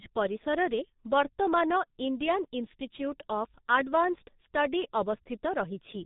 ପରିସରରେ ବର୍ତ୍ତମାନ Indian institute of advanced study ଅବସ୍ଥିତ ରହିଛି ।